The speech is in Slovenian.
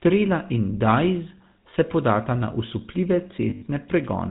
Strela in Dajz se podata na osupljive cestne pregone.